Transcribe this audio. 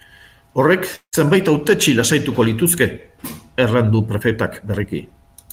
Horrek zenbait hautetsi lasaituko lituzke, erran du prefetak berriki.